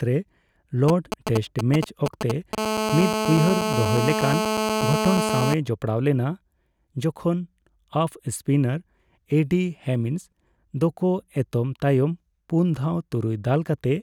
ᱨᱮ Lord's test match ᱚᱠᱛᱮ ᱢᱤᱫ ᱩᱭᱦᱟᱹᱨ ᱫᱚᱦᱚᱭ ᱞᱮᱠᱟᱱ ᱜᱷᱚᱴᱚᱱ ᱥᱟᱣᱮ ᱡᱚᱯᱲᱟᱣ ᱞᱮᱱᱟ, ᱡᱚᱠᱷᱚᱱ ᱚᱯᱷᱼᱥᱯᱤᱱᱟᱨ ᱮᱰᱤ ᱦᱮᱢᱤᱝᱥ ᱫᱚᱠᱚ ᱮᱛᱚᱢ ᱛᱟᱭᱚᱢ ᱯᱩᱱ ᱫᱷᱟᱣ ᱛᱩᱨᱩᱭ ᱫᱟᱞ ᱠᱟᱛᱮ